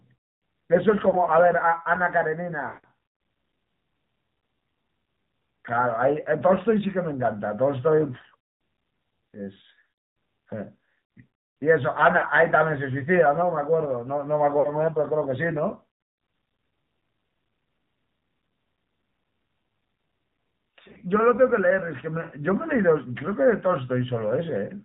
Eso es como, a ver, a- Ana Karenina. Claro, ahí, eh, Tolstoy sí que me encanta. Tolstoy pf, es. eh. Y eso, Ana, ahí también se suicida, ¿no? Me acuerdo. No, no me acuerdo muy bien, pero creo que sí, ¿no? Sí, yo lo tengo que leer. Es que me, yo me he leído, creo que de Tolstoy solo ese, ¿eh?